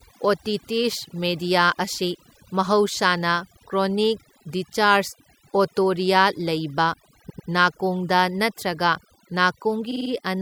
otitis media ꯑꯁꯤ ꯃꯍꯧꯁꯥꯅ chronic discharge otorrhoea ꯂꯩꯕ ꯅꯥꯀꯣꯡꯗ ꯅꯠꯇ꯭ꯔꯒ ꯅꯥꯀꯣꯡꯒꯤ